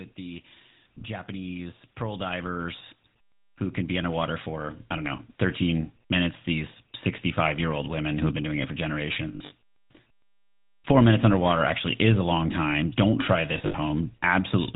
with the Japanese pearl divers who can be underwater for, I don't know, 13 minutes, these 65 year old women who've been doing it for generations four minutes underwater actually is a long time. Don't try this at home. Absolutely